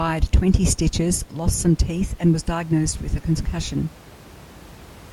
required twenty stitches, lost some teeth and was diagnosed with a concussion.